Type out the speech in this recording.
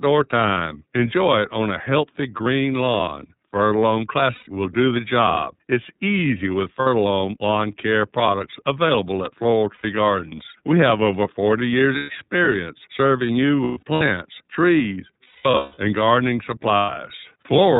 time. Enjoy it on a healthy green lawn. Fertilome Classic will do the job. It's easy with Fertilome lawn care products available at Floral Tree Gardens. We have over 40 years' experience serving you with plants, trees, shrubs, and gardening supplies. Floral